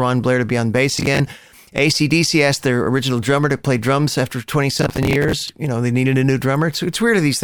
Ron Blair to be on bass again. ACDC asked their original drummer to play drums after 20 something years. You know, they needed a new drummer. It's, it's weird how these